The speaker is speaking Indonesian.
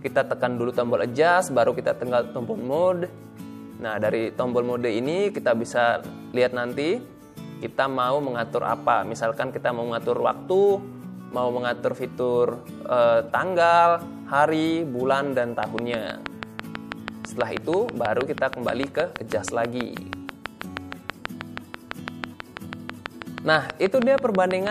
kita tekan dulu tombol adjust, baru kita tinggal tombol mode. Nah, dari tombol mode ini kita bisa lihat nanti kita mau mengatur apa. Misalkan kita mau mengatur waktu, mau mengatur fitur eh, tanggal, hari, bulan, dan tahunnya. Setelah itu baru kita kembali ke adjust lagi. Nah, itu dia perbandingan